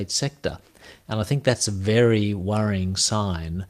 sector. And I think that's a very worrying sign